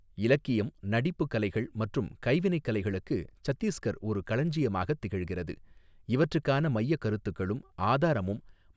இலக்கியம், நடிப்புக் கலைகள் மற்றும் கைவினைக் கலைகளுக்கு சத்தீஸ்கர் ஒரு களஞ்சியமாகத் திகழ்கிறது, இவற்றுக்கான மையக் கருத்துக்களும் ஆதாரமும்